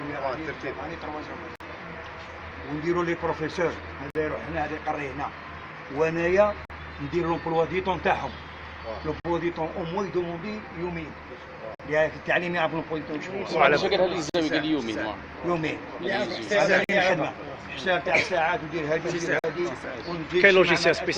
بريمير اني تروازيام ونديروا لي بروفيسور هذا يروح هنا هذا يقري هنا وانايا ندير لهم بلوا دي تون تاعهم البوزيتون او مو يدوموا يومين يعني في التعليم يعرفوا البوزيتون شو وعلى شكل هذه الزاويه قال يومين يومين هذا اللي الخدمه حساب تاع الساعات ودير هذه ودير هذه كاين لوجيسيال سبيسيال